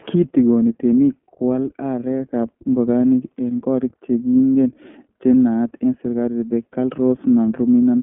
Kitigoni temik koal arekab ngogaik en korik chekigenyen che naat en serkali the KALRO’S Non-Ruminant